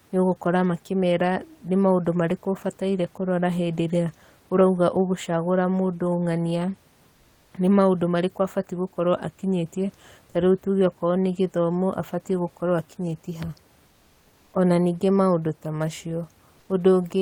nĩ ũgũkora makĩmera nĩ maũndũ marĩkũ ũbataire kũrora hĩndĩ ĩrĩa ũrauga ũgũcagũra mũndũ ng'ania. Nĩ maũndũ marĩkũ abatiĩ gũkorwo akinyĩtie, ta rĩu tuge okorwo nĩ gĩthomo, abatiĩ gũkorwo akinyĩtie ha. Ona ningĩ maũndũ ta macio. Ũndũ ũngĩ,